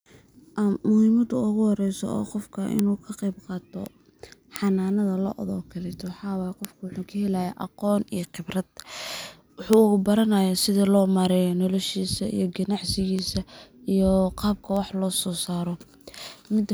Amm muxiimada uguxoreyso o gofka inu kaqebqato, xananadha looadhka okaleto waxa waye gofka wuxukaxeya aqoon iyo qibrat, wuubaranaya sidha lomareyo nolashisa iyo qanacsigisa, iyo qabka wax lososaro,